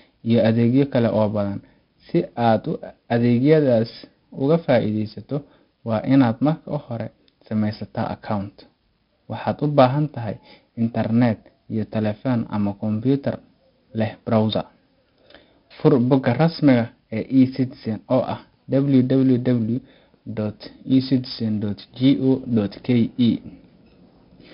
iyo adeegyo kale oo badan. Si aad adeegyadaas uga faa’iidaysato, waa in aad marka hore samaysataa account. Waxaad u baahan tahay internet iyo taleefan ama kombiyuutar leh browser. Fur bogga rasmiga ah ee eCitizen oo ah www.ecitizen.go.ke.